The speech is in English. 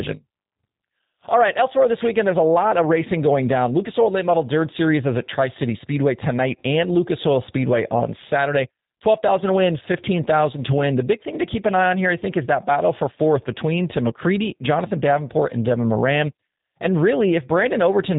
All right, elsewhere this weekend, there's a lot of racing going down. Lucas Oil Late Model Dirt Series is at Tri City Speedway tonight and Lucas Oil Speedway on Saturday. 12,000 to win, 15,000 to win. The big thing to keep an eye on here, I think, is that battle for fourth between Tim McCreadie, Jonathan Davenport, and Devin Moran. And really, if Brandon Overton